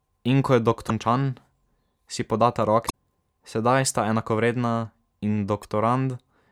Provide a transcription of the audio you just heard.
In ko je doktorat končan, si podata roke, sedaj sta enakovredna, in doktorand